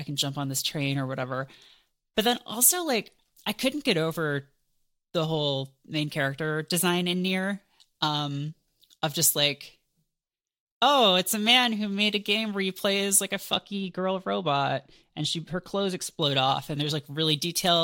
can jump on this train or whatever. But then also, like, I couldn't get over the whole main character design in Nier um, of just like, oh, it's a man who made a game where you play as like a fucky girl robot and she her clothes explode off and there's like really detailed